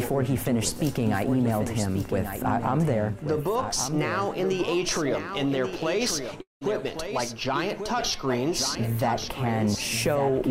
What would you do with it? Before he finished speaking, I emailed him with, I'm there. The books now in the atrium, in their place, equipment like giant touchscreens that can show